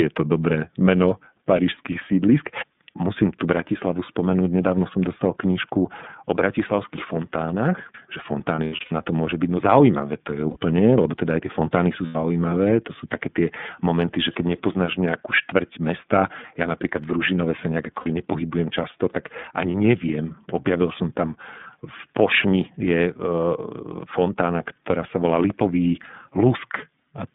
to dobré meno parížských sídlisk. Musím tu Bratislavu spomenúť, nedávno som dostal knižku o bratislavských fontánach, že fontány, že čo na to môže byť. No zaujímavé to je úplne, lebo teda aj tie fontány sú zaujímavé, to sú také tie momenty, že keď nepoznáš nejakú štvrť mesta, ja napríklad v Ružinove sa nejak akože nepohybujem často, tak ani neviem. Objavil som tam v Pošni je e, fontána, ktorá sa volá Lipový lusk, a